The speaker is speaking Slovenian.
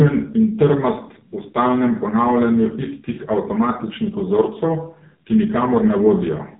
in trmast v stalnem ponavljanju istih avtomatičnih vzorcev, ki nikamor ne vodijo.